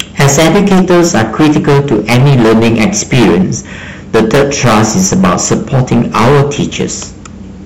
as educators are critical to any learning experience the third thrust is about supporting our teachers